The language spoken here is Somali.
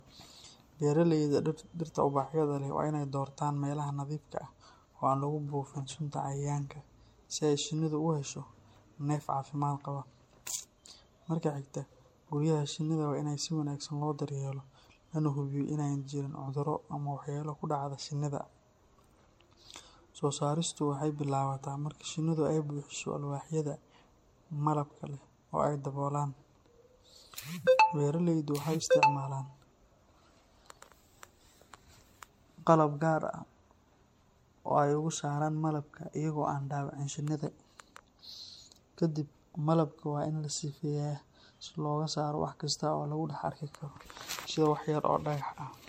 beeralayda dhirta ubaxyada leh waa inay doortaan meelaha nadiifka ah oo aan lagu buufin sunta cayayaanka si ay shinnidu u hesho neef caafimaad qaba. Marka xigta, guryaha shinnida waa in si wanaagsan loo daryeelo, lana hubiyo in aanay jirin cudurro ama waxyeelo ku dhacda shinnida. Soosaaristu waxay bilaabataa marka shinnidu ay buuxiso alwaaxyada malabka leh oo ay daboolaan. Beeralaydu waxay isticmaalaan qalab gaar ah oo ay uga saaraan malabka iyaga oo aan dhaawicin shinnida. Ka dib, malabka waa la sifeynayaa si looga saaro wax kasta oo lagu dhex arki karo sida wax yar oo dhagax ah,